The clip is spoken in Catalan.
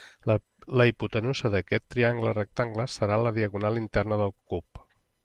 La hipotenusa d'aquest triangle rectangle serà la diagonal interna del cub.